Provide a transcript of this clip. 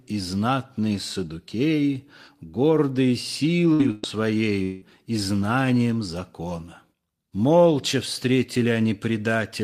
и знатные садукеи, гордые силою своею и знанием закона. Молча встретили они предателя,